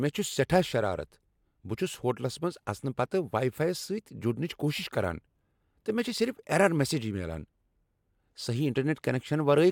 مے٘ چھٗ سیٹھاہ شرارت۔ بہٕ چھس ہوٹلس منٛز اژنہٕ پتہٕ واٮٔی فایی یس سٕتہِ جڑنٕچ کوُشش کران، تہٕ مےٚ چھ صرف ایرر میسیجہِ میلان ۔ میلان۔ سہی انٹرنیٹ کنیکشنہٕ ورٲے